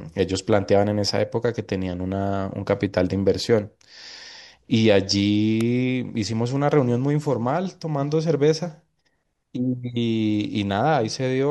ellos planteaban en esa época que tenían una- un capital de inversión. Y allí hicimos una reunión muy informal tomando cerveza y, y nada, ahí se dio,